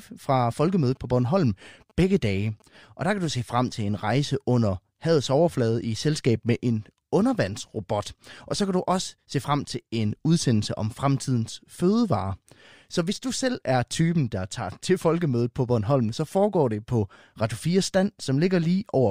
fra Folkemødet på Bornholm begge dage. Og der kan du se frem til en rejse under havets overflade i selskab med en undervandsrobot. Og så kan du også se frem til en udsendelse om fremtidens fødevarer. Så hvis du selv er typen, der tager til folkemødet på Bornholm, så foregår det på Radio 4 stand, som ligger lige over